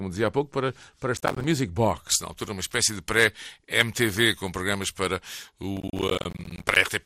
como dizia há pouco, para, para estar na Music Box, na altura uma espécie de pré-MTV, com programas para o um, para RTP,